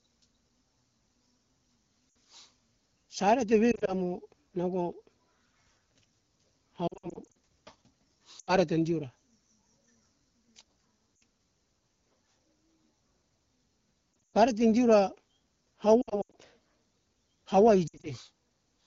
sari eoto veuja mo nango hau va mo kareto hindi eora, hareto hindi eora hauva mo hauva iji te